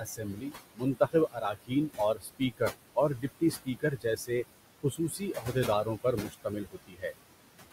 assembly, منتخب اراکین اور سپیکر اور ڈپٹی سپیکر جیسے خصوصی عہدیداروں پر مشتمل ہوتی ہے،